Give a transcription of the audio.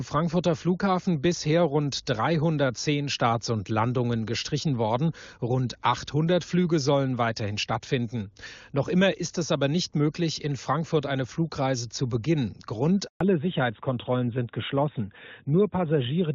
Frankfurter Flughafen bisher rund 310 Starts und Landungen gestrichen worden. Rund 800 Flüge sollen weiterhin stattfinden. Noch immer ist es aber nicht möglich, in Frankfurt eine Flugreise zu beginnen. Grund, alle Sicherheitskontrollen sind geschlossen. Nur Passagiere,